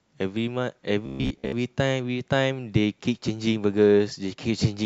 every month every every time every time they keep changing burgers they keep changing